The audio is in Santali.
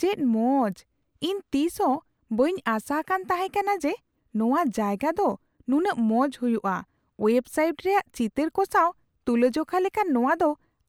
ᱪᱮᱫ ᱢᱚᱡ ! ᱤᱧ ᱛᱤᱥᱦᱚᱸ ᱵᱟᱹᱧ ᱟᱥᱟᱠᱟᱱ ᱛᱟᱦᱮᱠᱟᱱᱟ ᱡᱮ ᱱᱚᱣᱟ ᱡᱟᱭᱜᱟ ᱫᱚ ᱱᱩᱱᱟᱹᱜ ᱢᱚᱡ ᱦᱩᱭᱩᱜᱼᱟ ᱾ ᱳᱣᱮᱵ ᱥᱟᱭᱤᱴ ᱨᱮᱭᱟᱜ ᱪᱤᱛᱟᱹᱨ ᱠᱚ ᱥᱟᱣ ᱛᱩᱞᱟᱹᱡᱚᱠᱷᱟ ᱞᱮᱠᱷᱟᱱ ᱱᱚᱣᱟ ᱫᱚ